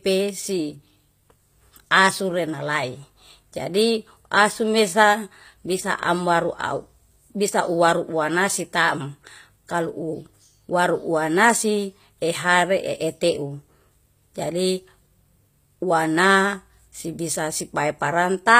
si ahsu renalai. Jadi ahsumesa bisa amru au, bisa uwaru uwanasi taem. Kalu uwaru uwanasi ehare eeteu jadi wana sibisasi baeparantam.